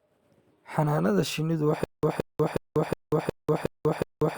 Xannaanada shinnidu waxay